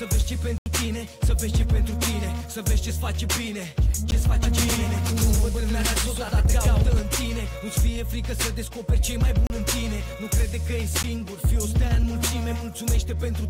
Să vezi ce pentru tine, să vezi ce pentru tine Să vezi ce-ți face bine, ce-ți face bine Un om bătrân mi-a zis odată caută în tine Nu-ți fie frică să descoperi ce mai bun în tine Nu crede că e singur, fii o stea în mulțime Mulțumește pentru